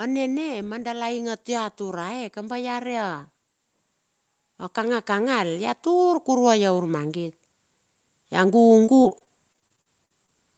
Anene ma dala ing atia turae kaba ia re a, a kanga kangal ia tur kuruai aurmagit, ia gugu.